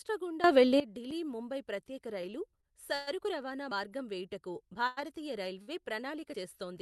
గుండా వెళ్లే ఢిల్లీ ముంబై ప్రత్యేక రైలు సరుకు రవాణా మార్గాం వేయుటకు భారతీయ రైల్వే ప్రణాళిక చేస్తోంది.